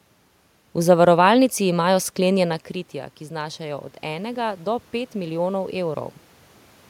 V zavarovalnici imajo sklenjena kritja, ki znašajo od enega do pet milijonov evrov.